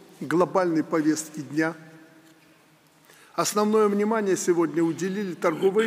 глобальной повестки дня. Основное внимание сегодня уделили